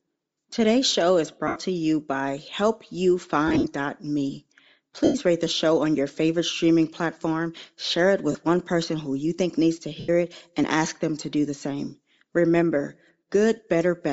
Today's show is brought to you by helpyoufind.me. Please rate the show on your favorite streaming platform, share it with one person who you think needs to hear it, and ask them to do the same. Remember, good, better,